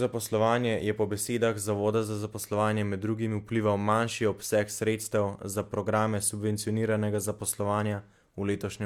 zaposlovanje je po besedah zavoda za zaposlovanje med drugim vplival manjši obseg sredstev za programe subvencioniranega zaposlovanja v letošnjem